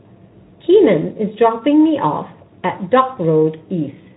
Keenan is dropping me off at Dock Road East